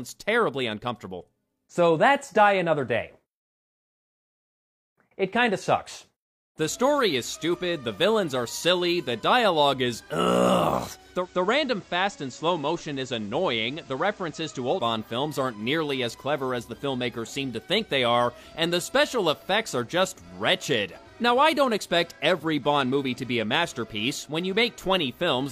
terribly uncomfortable. So that's Die Another Day. It kinda sucks. The story is stupid, the villains are silly, the dialogue is ugh. The random fast and slow motion is annoying, the references to older Bond films aren't nearly as clever as the filmmakers seem to think they are, and the special effects are just wretched. Now, I don't expect every Bond movie to be a masterpiece. When you make 20 films,